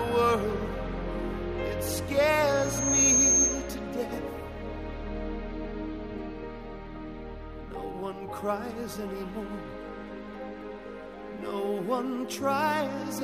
of world. It scares me to death. No one cries anymore. No one tries